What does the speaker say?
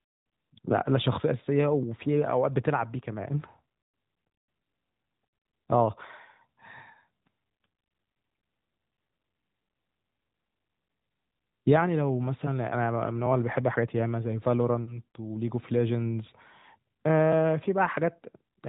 لا لا شخصيه اساسيه وفي اوقات بتلعب بيه كمان اه يعني لو مثلا انا من النوع اللي بحب حاجات ياما زي فالورانت وليج اوف ليجندز آه في بقى حاجات